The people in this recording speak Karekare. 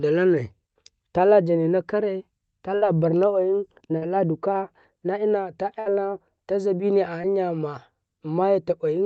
dalane tala janena ka rai tala barna ƙwayin naladuka ai talanau to zabine ahanyama maye to ƙwayin